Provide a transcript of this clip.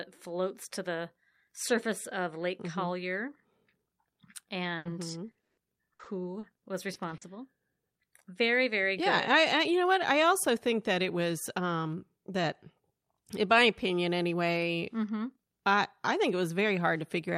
that floats to the surface of Lake mm-hmm. Collier and mm-hmm. who was responsible. Very, very good. Yeah, I, I, you know what? I also think that it was um, that, in my opinion, anyway. Mm-hmm. I I think it was very hard to figure